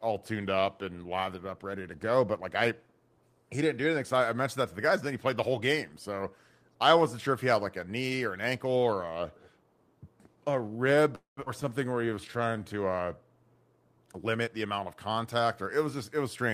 all tuned up and lathered up, ready to go. But like I, he didn't do anything. So I, I mentioned that to the guys. And then he played the whole game. So I wasn't sure if he had like a knee or an ankle or a a rib or something where he was trying to uh, limit the amount of contact, or it was just it was